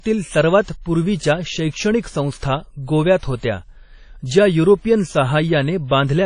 सर्वात पूर्वीच्या शैक्षणिक संस्था गोव्यात होत्या, ज्या युरोपियन सहाय्याने बांधल्या